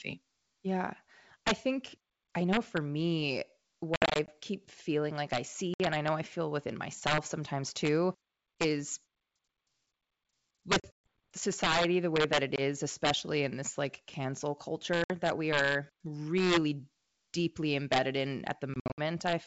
yeah I think I know for me, what I keep feeling like I see, and I know I feel within myself sometimes too, is with society the way that it is, especially in this like cancel culture that we are really deeply embedded in at the moment i